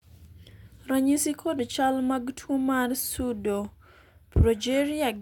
ranyisi kod chal mag tuo mar Pseudoprogeria